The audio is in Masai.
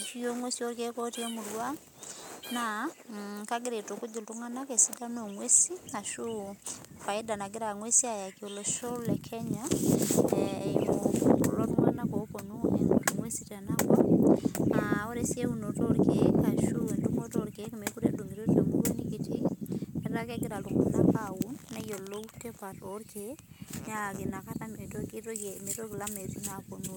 enkishui oo ng'uesi orkeek otii emurua ang naa kagira aitukuj iltung'ana esidano oo ng'uesi ashu faida nagira ng'uesi ayaki olosho lee Kenya eyimu kulo tung'ana opuonu aing'or eng'usi tenakop ore sii eunoto orkeek ashu edungoto orkeek mekure edungitoi irkeek temurua nikitii etaa kegira iltung'ana aun neyiolou tipat orkeek naa ena kata mitoki elameitin apuonu